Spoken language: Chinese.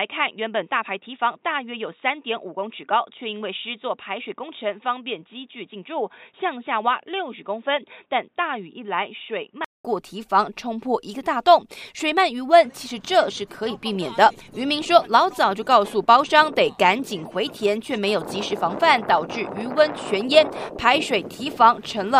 看，原本大排堤防大约有三点五公尺高，却因为施作排水工程方便积聚进驻，向下挖六十公分。但大雨一来，水漫过堤防，冲破一个大洞，水漫鱼温。其实这是可以避免的。渔民说，老早就告诉包商得赶紧回填，却没有及时防范，导致鱼温全淹。排水堤防成了